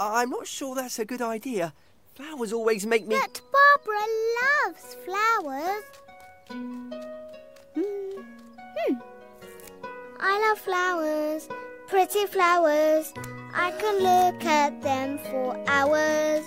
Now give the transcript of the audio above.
I'm not sure that's a good idea. Flowers always make me... But Barbara loves flowers. Hmm. hmm. I love flowers, pretty flowers. I can look at them for hours.